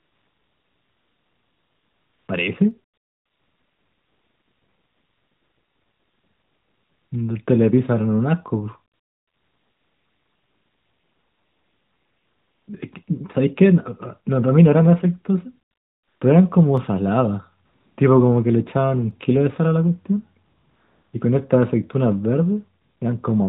Parece. Del Telepizza eran un asco. bro. Es que, ¿Sabéis qué? No, no, no, para mí no eran aceitosas, pero eran como saladas. Tipo, como que le echaban un kilo de sal a la cuestión. Y con estas aceitunas verdes eran como